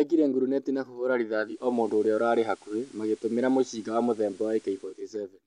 maraikirie nguruneti na kũhũra rithathi o mũndũ ũria ũrarĩ hakuhĩ magĩtumĩra mũcinga muthemba wa AK-47